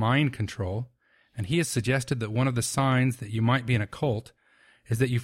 Mind Control, and he has suggested that one of the signs that you might be in a cult is that you